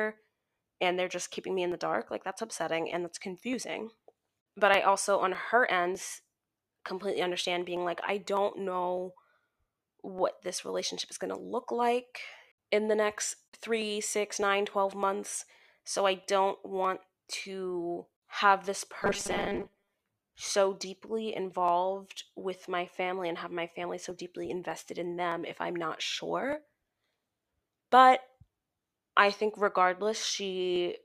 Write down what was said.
and they're just keeping me in the dark. Like, that's upsetting and that's confusing but I also, on her end, completely understand being like, I don't know what this relationship is going to look like in the next three, six, nine, 12 months. So I don't want to have this person so deeply involved with my family and have my family so deeply invested in them if I'm not sure. But I think, regardless, she